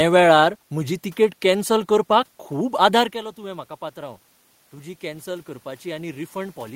वेळार म्हजी ticket cancel करपाक खूब आदार केलो तुवें म्हाका, पात्रांव. तुजी कॅन्सल करपाची आनी रिफंड पॉलिसी